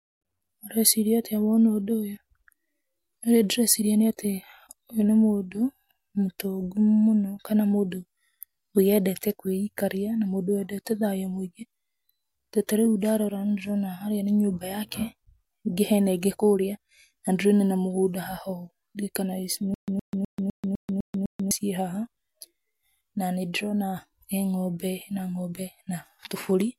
Ũreciria atĩa woona ũndũ ũyũ? Ũrĩa ndĩreciria nĩ atĩ ũyũ nĩ mũndũ mũtongu mũno kana mũndũ wendete kwĩikaria kana mũndũ wendete thayũ mũingĩ, ta rĩu ndarora ndĩrona harĩa nĩ nyũmba yake ningĩ hena ĩngĩ kũrĩa, na yatũranĩtio nĩ mũgũnda ndiũ kana nĩ ciĩ haha, na nĩ ndĩrona ena ng'ombe, ena tũbũri